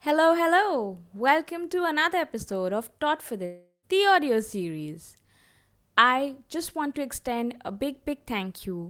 welcome to another episode of Thought for the the audio series. I just want to extend a big, big thank you